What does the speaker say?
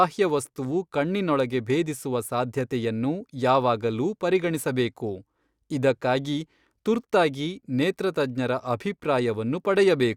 ಬಾಹ್ಯವಸ್ತುವು ಕಣ್ಣಿನೊಳಗೆ ಭೇದಿಸುವ ಸಾಧ್ಯತೆಯನ್ನು ಯಾವಾಗಲೂ ಪರಿಗಣಿಸಬೇಕು, ಇದಕ್ಕಾಗಿ ತುರ್ತಾಗಿ ನೇತ್ರತಜ್ಞರ ಅಭಿಪ್ರಾಯವನ್ನು ಪಡೆಯಬೇಕು.